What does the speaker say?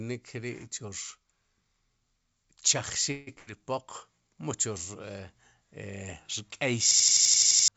nik ri chu rchaj xik ri poq mu chu e e rk'exik